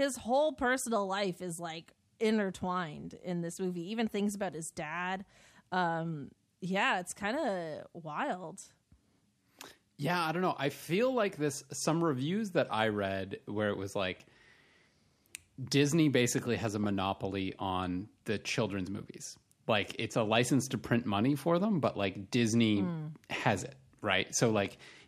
his whole personal life is like intertwined in this movie, even things about his dad. Um, yeah, it's kind of wild. Yeah, I don't know. I feel like this, some reviews that I read where it was like, Disney basically has a monopoly on the children's movies like it's a license to print money for them, but like Disney mm. has it, right? So like